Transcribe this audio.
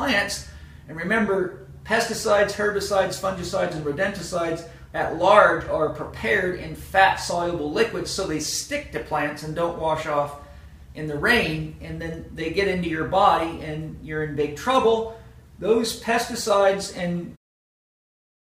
plants. And remember, pesticides, herbicides, fungicides, and rodenticides at large are prepared in fat soluble liquids so they stick to plants and don't wash off in the rain and then they get into your body and you're in big trouble. Those pesticides and chemicals like that,